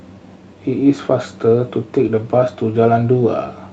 it is faster to take the bus to Jalan Dua